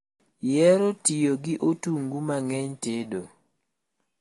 Ihero tiyo gi otungu mang'eny tedo?